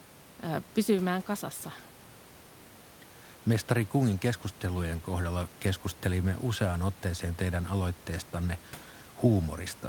pysymään kasassa. Mestari Kungin keskustelujen kohdalla keskustelimme useaan otteeseen teidän aloitteestanne – huumorista,